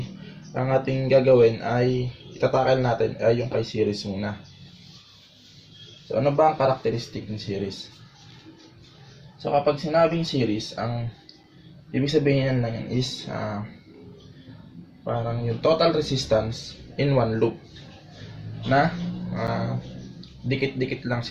ang ating gagawin ay itatakal natin ay yung kay series muna. So ano ba ang karakteristik ng series? So kapag sinabing series, ang Ibig sabihin lang yan is uh, parang yung total resistance in one loop na uh, dikit-dikit lang